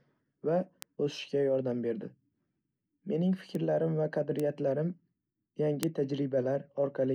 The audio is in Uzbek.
va o'sishga yordam berdi. Mening fikrlarim va qadriyatlarim yangi tajribalar orqali